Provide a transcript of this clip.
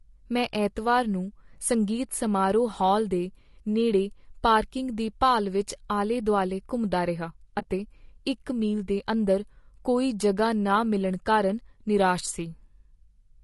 ਮੈਂ ਐਤਵਾਰ ਨੂੰ ਸੰਗੀਤ ਸਮਾਰੋਹ ਹਾਲ ਦੇ ਨੇੜੇ ਪਾਰਕਿੰਗ ਦੀ ਭਾਲ ਵਿੱਚ ਆਲੇ ਦੁਆਲੇ ਘੁੰਮਦਾ ਰਿਹਾ ਅਤੇ ਇੱਕ ਮੀਲ ਦੇ ਅੰਦਰ ਕੋਈ ਜਗ੍ਹਾ ਨਾ ਮਿਲਣ ਕਾਰਨ ਨਿਰਾਸ਼ ਸੀ